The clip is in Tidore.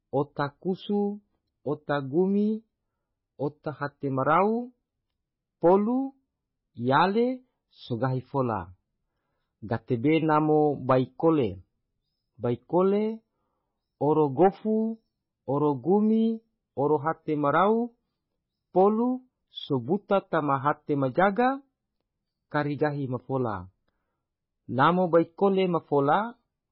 ota kusu. ota gumi. ota hate ma rau polu. yale so gahi fola gate be namo baikole, baikole oro gofu oro gumi oro hate ma rau polu sebuta tama hete ma jaga kari gahi ma fola namo baikole ma fola